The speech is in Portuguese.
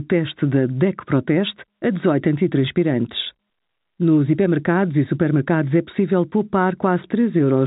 teste da DECO Proteste a 18 antitranspirantes. Nos hipermercados e supermercados é possível poupar quase 3 euros